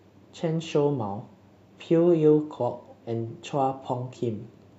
Chen Show Mao Phey Yew Kok and Chua Phung Kim